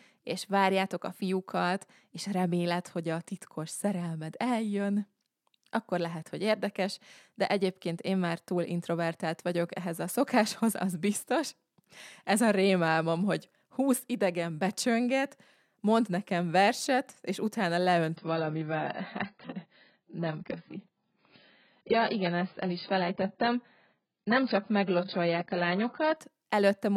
és várjátok a fiúkat, és reméled, hogy a titkos szerelmed eljön, akkor lehet, hogy érdekes, de egyébként én már túl introvertált vagyok ehhez a szokáshoz, az biztos. Ez a rémálmom, hogy 20 idegen becsönget, mond nekem verset, és utána leönt valamivel. Hát nem köszi. Ja, igen, ezt el is felejtettem nem csak meglocsolják a lányokat, előtte